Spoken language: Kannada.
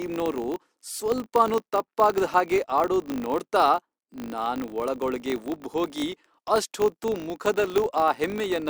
ಟೀಮ್ನೋರು ಸ್ವಲ್ಪನೂ ತಪ್ಪಾಗ್ದ್ ಹಾಗೆ ಆಡೋದ್ ನೋಡ್ತಾ ನಾನ್ ಒಳಗೊಳ್ಗೇ ಉಬ್ಬ್ ಹೋಗಿ ಅಷ್ಟ್ಹೊತ್ತೂ ಮುಖದಲ್ಲೂ ಆ ಹೆಮ್ಮೆಯ